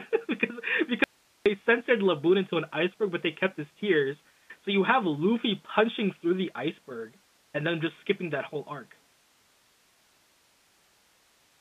because because they censored Laboon into an iceberg, but they kept his tears. So you have Luffy punching through the iceberg and then just skipping that whole arc.